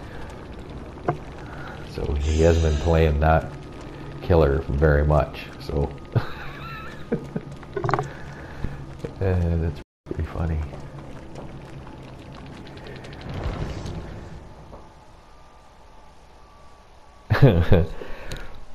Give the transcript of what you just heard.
So he hasn't been playing that killer very much. So and eh, that's pretty funny.